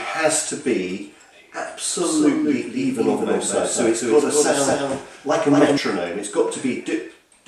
has to be absolutely even on both sides so it's got to sound like a metronome. It's got to be dip,